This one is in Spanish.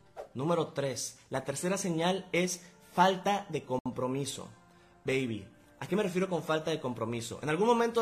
Número tres, La tercera señal es Falta de compromiso. Baby, ¿a qué me refiero con falta de compromiso? ¿En algún momento